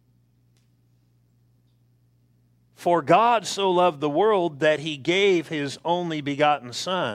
For God so loved the world that he gave his only begotten Son,